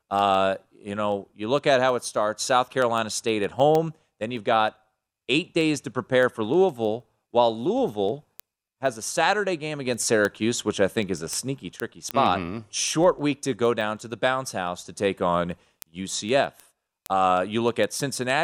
Uh, you know, you look at how it starts South Carolina State at home. Then you've got eight days to prepare for Louisville, while Louisville has a Saturday game against Syracuse, which I think is a sneaky, tricky spot. Mm-hmm. Short week to go down to the bounce house to take on UCF. Uh, you look at Cincinnati,